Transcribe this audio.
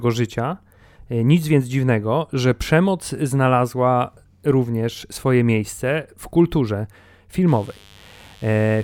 życia. Y, nic więc dziwnego, że przemoc znalazła również swoje miejsce w kulturze filmowej. Y,